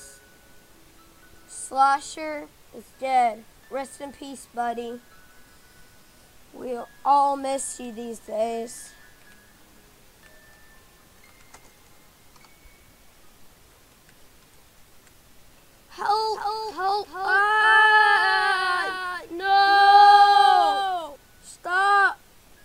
Slasher is dead. Rest in peace, buddy. We'll all miss you these days. Help! Help! Ah! No! Stop!